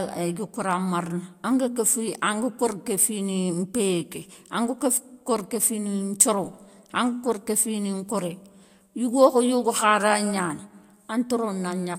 i ga kora marana anga kéfi anga ori kéfini nkoré. Yougo yogo kha ray gnana an toro na gnakhé